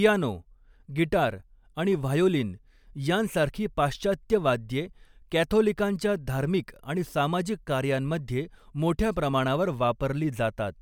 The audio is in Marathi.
पियानो, गिटार आणि व्हायोलिन यांसारखी पाश्चात्य वाद्ये कॅथोलिकांच्या धार्मिक आणि सामाजिक कार्यांमध्ये मोठ्या प्रमाणावर वापरली जातात.